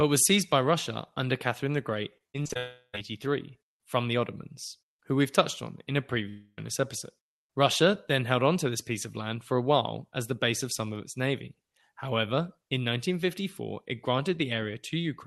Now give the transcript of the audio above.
but was seized by Russia under Catherine the Great in 1783 from the Ottomans, who we've touched on in a previous bonus episode. Russia then held on to this piece of land for a while as the base of some of its navy. However, in 1954, it granted the area to Ukraine